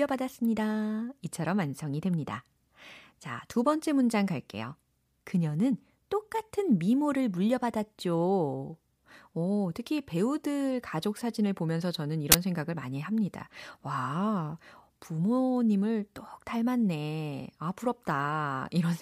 물려받았습니다. 이처럼 완성이 됩니다. 자, 두 번째 문장 갈게요. 그녀는 똑같은 미모를 물려받았죠. 오, 특히 배우들 가족 사진을 보면서 저는 이런 생각을 많이 합니다. 와, 부모님을 똑 닮았네. 아, 부럽다. 이런